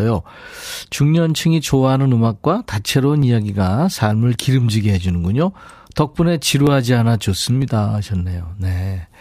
중년층이 좋아하는 음악과 다채로운 이야기가 삶을 기름지게 해주는군요. 덕분에 지루하지 않아 좋습니다 하셨네요. 네,